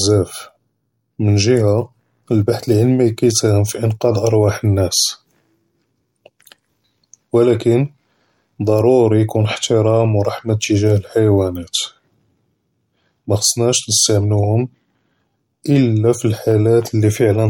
בְּזַאף מִן גִ'הַת אֶלְבַּחְת' אֶלְעִלְמִי כַּיְּסַהֵם פִּי אִנְקַאצ אַרְוַח נַאס, וּלָקִין דַּרּוּרִי יְקוּן אֶסְתִיחְתָאם וְרַחְמָה תַּגִ'ה אֶלְחַיַונַאת, מַחְסַנַּאש נִסְתַעְמְלוּהּוּן אִלָא פִּי אֶלְחַالات לִי פַּעְלָּן